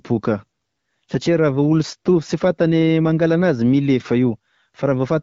io ka, satria raha vao olo sy to- sy fantany mangala an'azy milefa io, fa raha vao fantany